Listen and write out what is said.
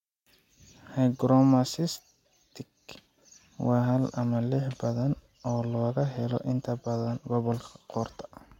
Hygromas cystic waa hal ama fiix badan oo laga helo inta badan gobolka qoorta.